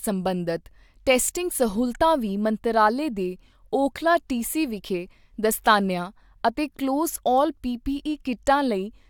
ਸਬੰਧਤ ਟੈਸਟਿੰਗ ਸਹੂਲਤਾਂ ਵੀ ਮੰਤਰਾਲੇ ਦੇ ਓਖਲਾ ਟੀਸੀ ਵਿਖੇ ਦਸਤਾਨਿਆਂ ਅਤੇ ਕਲੋਜ਼ ਆਲ ਪੀਪੀਈ ਕਿੱਟਾਂ ਲਈ